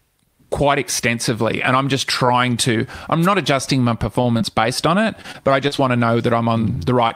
quite extensively and I'm just trying to I'm not adjusting my performance based on it but I just want to know that I'm on the right